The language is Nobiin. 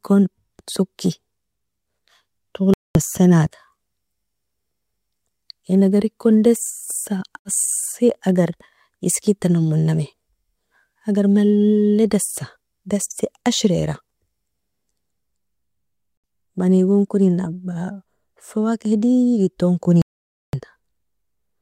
kon soki tol asenaga, in agari kon desa, asi agar iskita namonami, agar malle desa, desi ashri era mani gon konina ba- فواكه digidton konina